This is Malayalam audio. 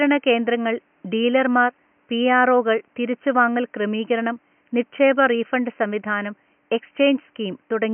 കേന്ദ്രങ്ങൾ ഡീലർമാർ പിആർഓ കൾ തിരിച്ചുവാങ്ങൽ ക്രമീകരണം നിക്ഷേപ റീഫണ്ട് സംവിധാനം എക്സ്ചേഞ്ച് സ്കീം